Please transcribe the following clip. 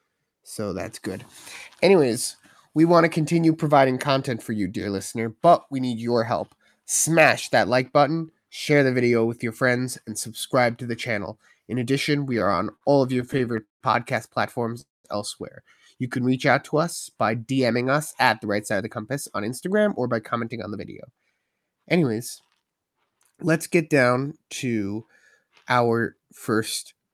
So that's good. Anyways, we want to continue providing content for you, dear listener, but we need your help. Smash that like button share the video with your friends, and subscribe to the channel. In addition, we are on all of your favorite podcast platforms elsewhere. You can reach out to us by DMing us at the right side of the compass on Instagram or by commenting on the video. Anyways, let's get down to our first